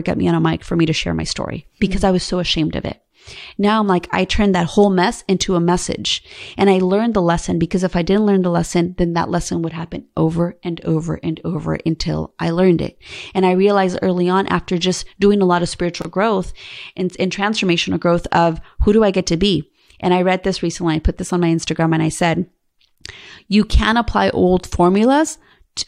get me on a mic for me to share my story because mm-hmm. I was so ashamed of it. Now I'm like, I turned that whole mess into a message. And I learned the lesson because if I didn't learn the lesson, then that lesson would happen over and over and over until I learned it. And I realized early on, after just doing a lot of spiritual growth and, and transformational growth, of who do I get to be? And I read this recently. I put this on my Instagram and I said, You can apply old formulas,